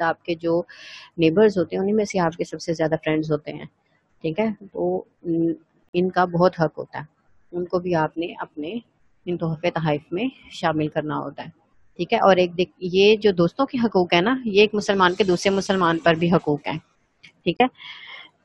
آپ کے جو نیبرز ہوتے ہیں انہیں میں سے آپ کے سب سے زیادہ فرینڈز ہوتے ہیں ٹھیک ہے تو ان کا بہت حق ہوتا ہے ان کو بھی آپ نے اپنے ان تحفے تحائف میں شامل کرنا ہوتا ہے ٹھیک ہے اور ایک دیکھ یہ جو دوستوں کے حقوق ہیں نا یہ ایک مسلمان کے دوسرے مسلمان پر بھی حقوق ہیں ٹھیک ہے